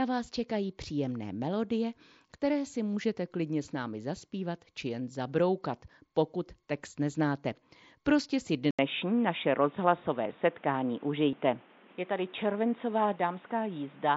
na vás čekají příjemné melodie, které si můžete klidně s námi zaspívat či jen zabroukat, pokud text neznáte. Prostě si dnešní naše rozhlasové setkání užijte. Je tady červencová dámská jízda